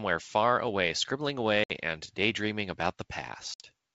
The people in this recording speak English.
far away, scribbling away and daydreaming about the past.